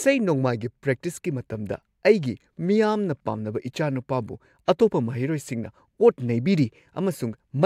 ꯏꯁꯩ-ꯅꯣꯡꯃꯥꯏꯒꯤ ꯄ꯭ꯔꯦꯛꯇꯤꯁꯀꯤ ꯃꯇꯝꯗ ꯑꯩꯒꯤ ꯃꯤꯌꯥꯝꯅ ꯄꯥꯝꯅꯕ ꯏꯆꯥꯅꯨꯄꯥꯕꯨ ꯑꯇꯣꯞꯄ ꯃꯍꯩꯔꯣꯏꯁꯤꯡꯅ ꯑꯣꯠ-ꯅꯩꯕꯤꯔꯤ ꯑꯃꯁꯨꯡ